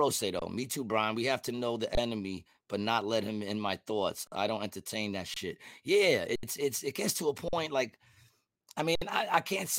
bro say though? Me too, Brian. We have to know the enemy, but not let him in my thoughts. I don't entertain that shit. Yeah, it's it's it gets to a point like I mean, I, I can't say